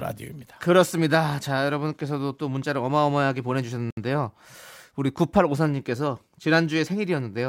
라디오입니다. 그렇습니다. 자, 여러분께서도 또 문자를 어마어마하게 보내주셨는데요. 우리 9854님께서 지난주에 생일이었는데요.